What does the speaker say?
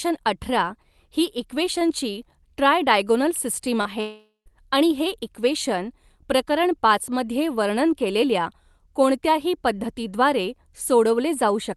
अठरा ही इक्वेशनची ट्रायडायगॊनल सिस्टीम आहे आणि हे इक्वेशन प्रकरण पाच मध्ये वर्णन केलेल्या कोणत्याही पद्धतीद्वारे सोडवले जाऊ